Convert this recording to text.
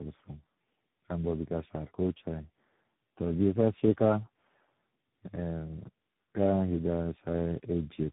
shoba imbɔobik a shake cuka tɔ bnɔ sha sheike ka hita a